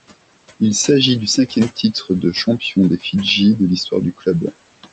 Il s'agit du cinquième titre de champion des Fidji de l'histoire du club.